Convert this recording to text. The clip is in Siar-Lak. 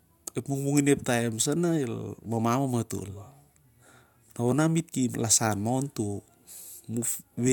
ep mungmungin ep taem sa na el mamam on matol. Na ona me't ki lasan ma on to mu o wei